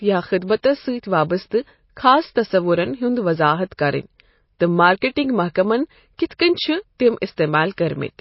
یا خٔدمَتس سۭتۍ وابستہ خاص تَصَوُرَن ہنٛز وَضاحَت کَرٕنۍ تہٕ مارکیٹنگ محکَمَن کِتھ کٔنۍ چھِ تِم استعمال کٔرمٕتۍ۔